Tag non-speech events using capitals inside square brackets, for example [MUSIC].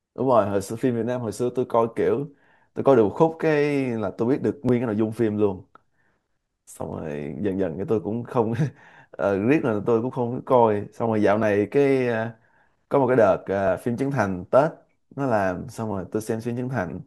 đúng rồi hồi xưa phim Việt Nam hồi xưa tôi coi kiểu tôi coi được một khúc cái là tôi biết được nguyên cái nội dung phim luôn xong rồi dần dần cái tôi cũng không [LAUGHS] ờ, riết là tôi cũng không có coi xong rồi dạo này cái ờ, có một cái đợt ờ, phim Trấn Thành Tết nó làm xong rồi tôi xem phim Trấn Thành